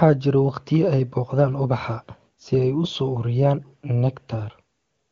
jira waqtiyo ay booqdaan ubax si ay u soo ururiyaan nectar